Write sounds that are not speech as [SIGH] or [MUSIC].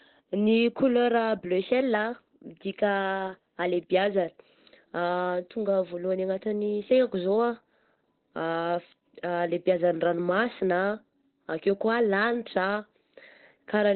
Ny kolera bleu ciel ah, midika halehibiazagna, [HESITATION] tonga voalohany anatin'ny saignako zao ah [HESITATION] fi-alehibeazan'ny ranomasigna akeo koa lanitra ah, karaha